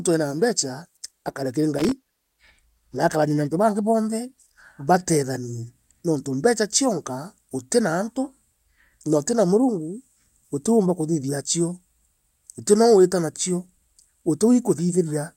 aina mbecaa. akarekiri Ngai. na akarani ena antubangi bonthe. batee thanie. Ni untu mbecca cionka utina antu. nautina Murungu. utiu umba kuthithia achio. Utino owita nachio. utibu oikuthithiria